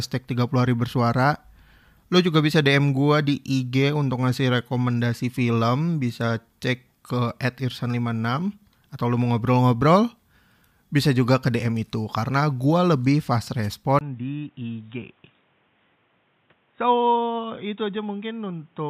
hashtag 30 hari bersuara. Lo juga bisa DM gua di IG untuk ngasih rekomendasi film, bisa cek ke at irsan56 atau lo mau ngobrol-ngobrol bisa juga ke DM itu karena gue lebih fast respon di IG. So itu aja mungkin untuk